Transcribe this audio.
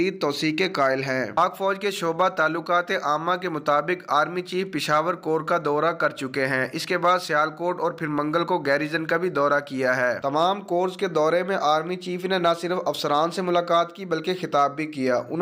तोसी के कायल है पाक फौज के शोबा ताल्लुकात आमा के मुताबिक आर्मी चीफ पिशावर कोर का दौरा कर चुके हैं इसके बाद सियालकोट और फिर मंगल को गैरिजन का भी दौरा किया है तमाम कोर्स के दौरे में आर्मी चीफ ने न सिर्फ अफसरान से मुलाकात की बल्कि खिताब भी किया